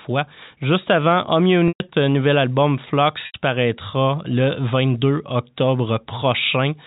fois. Juste avant, Home Unit, nouvel album Flux qui paraîtra le 22 octobre prochain